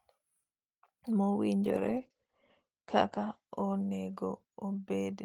mowinjore kaka onego obed